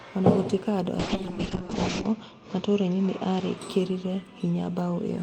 O na gũtuĩka andũ a Kenya moigaga ũguo, mũtuanĩri nĩ arĩkĩrire hinya bao ĩyo.